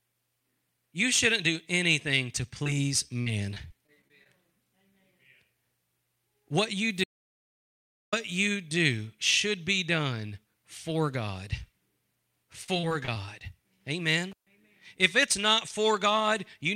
You shouldn't do anything to please man. What you do, what you do should be done for God. For God. Amen. If it's not for God, you